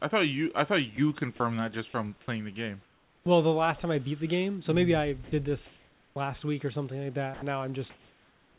I thought you. I thought you confirmed that just from playing the game. Well, the last time I beat the game, so maybe mm-hmm. I did this last week or something like that. And now I'm just,